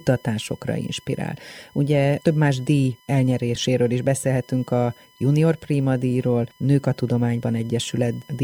kutatásokra inspirál. Ugye több más díj elnyeréséről is beszélhetünk a Junior Prima díjról, Nők a Tudományban Egyesület